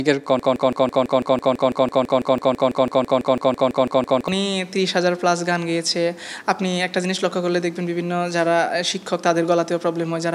কণ্ঠেও উনি তিরিশ হাজার প্লাস গান গেয়েছে আপনি একটা জিনিস লক্ষ্য করলে দেখবেন বিভিন্ন যারা শিক্ষক তাদের গলাতেও প্রবলেম হয় যারা